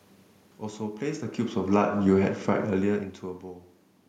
also place the cubes of lard you had fried earlier into a bowl